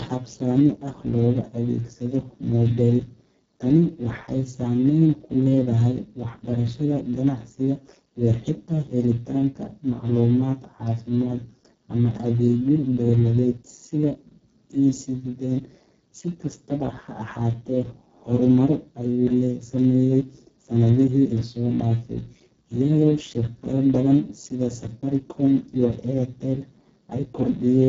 daciif ah loo isticmaala, si kastaba ha ahaate hor maro ayuu sameeye sanadaha lasoo daafe.